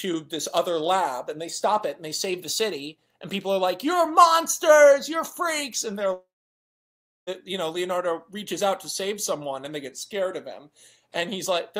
into this other lab. And they stop it and they save the city. And people are like, you're monsters, you're freaks. And they're you know, Leonardo reaches out to save someone and they get scared of him. And he's like,